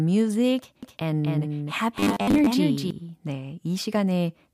music, and happy energy. 네, 이 시간에